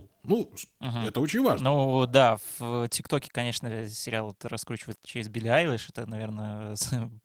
Ну, угу. это очень важно. Ну, да, в ТикТоке, конечно, сериал раскручивается через Билли Айлиш. Это, наверное,